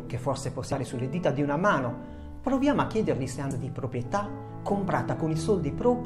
che forse possiamo contare sulle dita di una mano, proviamo a chiedergli se hanno di proprietà comprata con i soldi propri